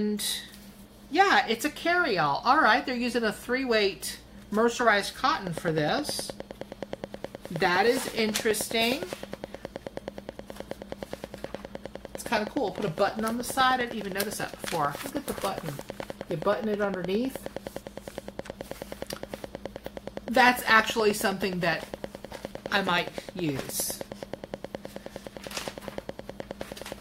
yeah, it's a carry-all. All right, they're using a three-weight mercerized cotton for this. That is interesting kind of cool. Put a button on the side. I didn't even notice that before. Look at the button. You button it underneath. That's actually something that I might use.